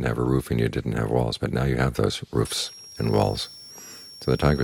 have a roof and you didn't have walls. But now you have those roofs and walls. So the tigers